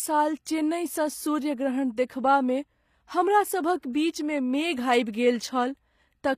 साल चेन्नईसँ सूर्य ग्रहण देखबामे हमरा सभ क बीच मे मेघ आबि गेल छल